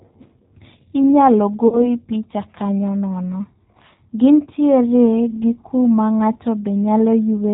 inyalo goyi picha kanyo nono. Gintiere gi kuma ng'ato be nyalo